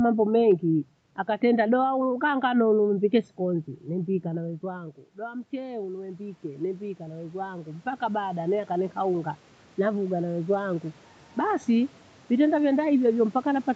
mambo mengii. Akatenda doa huo unga ngano ulolombike skonzi, nembika nawezwangu. Lua mchele uwembike, nembika na wenzwangu, mpaka bada nea akanika unga, navugha nawenzwangu. Basi vitenda vitenda hivo hivo mpaka napata